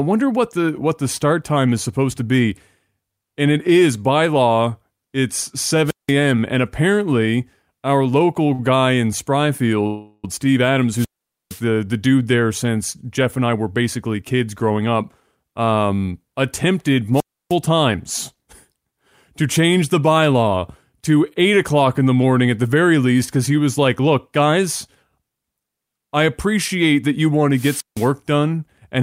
wonder what the what the start time is supposed to be. And it is by law, it's 7 a.m. And apparently, our local guy in Spryfield, Steve Adams, the the dude there since Jeff and I were basically kids growing up um, attempted times to change the bylaw to eight o'clock in the morning at the very least, because he was like, look, guys, I appreciate that you want work done and